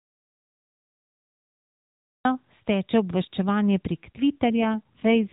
steče obveščanje prek tviterja,